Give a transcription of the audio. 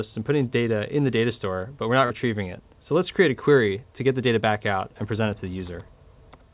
and putting data in the data store, but we're not retrieving it. So let's create a query to get the data back out and present it to the user.